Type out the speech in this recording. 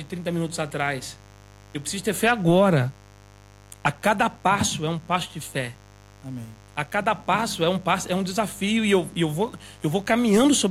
30 minutos atrás. Eu preciso ter fé agora. A cada passo é um passo de fé. Amém. A cada passo é um passo, é um desafio e eu, eu, vou, eu vou caminhando sobre